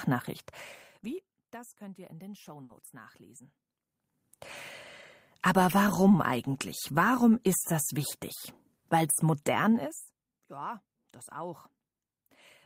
Sprachnachricht. Wie? Das könnt ihr in den Show Notes nachlesen. Aber warum eigentlich? Warum ist das wichtig? Weil es modern ist? Ja, das auch.